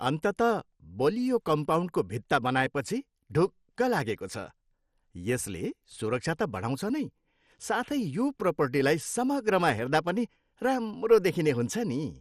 अन्ततः बलियो कम्पाउन्डको भित्ता बनाएपछि ढुक्क लागेको छ, यसले सुरक्षा त बढाउँछ नै साथै यो प्रोपर्टीलाई समग्रमा हेर्दा पनि राम्रो देखिने हुन्छ नि।